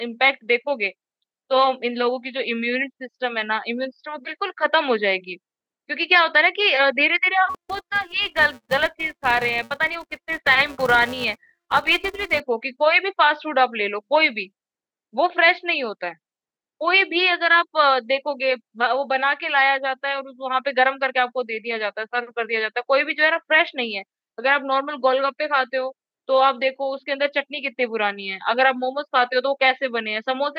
impact देखोगे तो इन लोगों की जो इम्यून सिस्टम है ना इम्यून सिस्टम बिल्कुल खत्म हो जाएगी क्योंकि क्या होता है ना कि धीरे धीरे हम खुद ही गल, गलत चीज खा रहे हैं पता नहीं वो कितने टाइम पुरानी है आप ये चीज भी देखो कि कोई भी फास्ट फूड आप ले लो कोई भी वो फ्रेश नहीं होता है कोई भी अगर आप अ, देखोगे ब- वो बना के लाया जाता है और वहां पे गर्म करके आपको दे दिया जाता है सर्व कर दिया जाता है कोई भी जो है ना फ्रेश नहीं है अगर आप नॉर्मल गोलगप्पे खाते हो तो आप देखो उसके अंदर चटनी कितनी पुरानी है अगर आप मोमोज खाते हो तो वो कैसे बने हैं समोसे